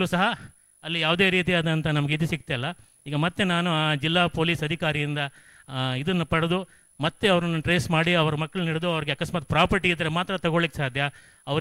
ಸಹ ಅಲ್ಲಿ ಯಾವುದೇ ರೀತಿಯಾದಂಥ ನಮಗೆ ಇದು ಸಿಗ್ತಾಯಿಲ್ಲ ಈಗ ಮತ್ತೆ ನಾನು ಆ ಜಿಲ್ಲಾ ಪೊಲೀಸ್ ಅಧಿಕಾರಿಯಿಂದ ಇದನ್ನು ಪಡೆದು ಮತ್ತೆ ಅವ್ರನ್ನ ಟ್ರೇಸ್ ಮಾಡಿ ಅವ್ರ ಮಕ್ಕಳನ್ನ ಹಿಡಿದು ಅವ್ರಿಗೆ ಅಕಸ್ಮಾತ್ ಪ್ರಾಪರ್ಟಿ ಇದ್ದರೆ ಮಾತ್ರ ತಗೊಳ್ಳಿಕ್ಕೆ ಸಾಧ್ಯ